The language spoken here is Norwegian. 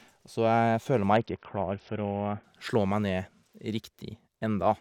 Så jeg føler meg ikke klar for å slå meg ned riktig enda.